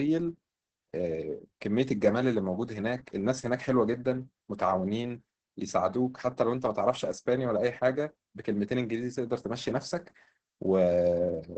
متخيل آه، كمية الجمال اللي موجود هناك الناس هناك حلوة جدا متعاونين يساعدوك حتى لو انت ما تعرفش اسباني ولا اي حاجة بكلمتين انجليزي تقدر تمشي نفسك و...